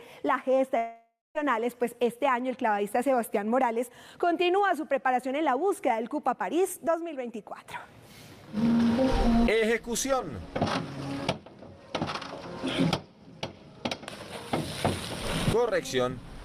la gesta Nacionales, pues este año el clavadista Sebastián Morales continúa su preparación en la búsqueda del Cupa París 2024. Ejecución. Corrección.